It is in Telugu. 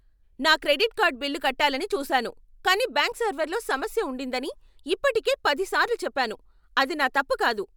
నా క్రెడిట్ కార్డ్ బిల్లు కట్టాలని చూసాను కానీ బ్యాంక్ సర్వర్లో సమస్య ఉండిందని ఇప్పటికే పదిసార్లు చెప్పాను. అది నా తప్పు కాదు!